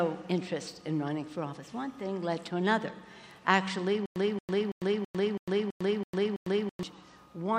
interest in running for office. One thing led to another. Actually, when one